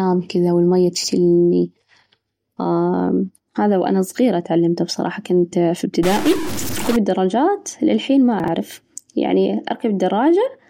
أنام كذا والمية تشلني هذا وأنا صغيرة تعلمته بصراحة كنت في ابتدائي، ركوب الدراجات للحين ما أعرف، يعني أركب الدراجة